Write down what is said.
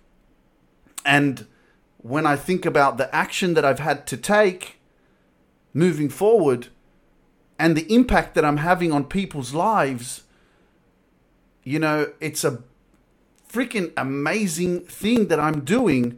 And when I think about the action that I've had to take moving forward and the impact that I'm having on people's lives, you know, it's a freaking amazing thing that I'm doing